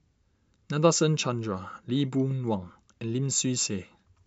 Nadasen Chandra Lee Boon Wang and Lim Swee Say